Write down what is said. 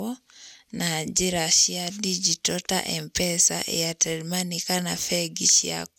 na njĩra cia digito ta Mpesa, Airtel Money kana bengi cia